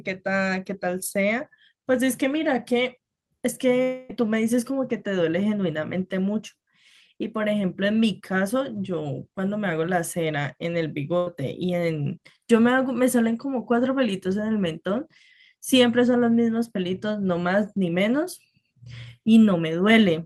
qué tal, qué tal sea. Pues es que mira que es que tú me dices como que te duele genuinamente mucho. Y por ejemplo, en mi caso, yo cuando me hago la cera en el bigote y en yo me hago me salen como cuatro pelitos en el mentón, siempre son los mismos pelitos, no más ni menos, y no me duele.